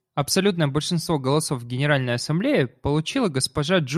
Абсолютное большинство голосов в Генеральной Ассамблее получила госпожа